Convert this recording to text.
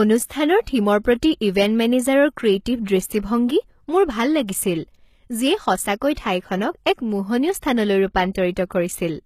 অনুষ্ঠানৰ থিমৰ প্ৰতি ইভেণ্ট মেনেজাৰৰ ক্ৰিয়েটিভ দৃষ্টিভংগী মোৰ ভাল লাগিছিল, যিয়ে সঁচাকৈ ঠাইখনক এক মোহনীয় স্থানলৈ ৰূপান্তৰিত কৰিছিল।